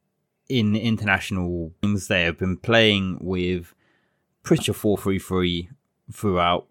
in international games they have been playing with pretty much a 4 3 3 throughout